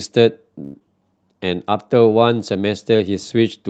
persisted and after one semester he switched to